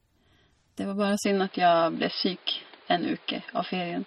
Det var bare synd at jeg ble syk en uke av ferien.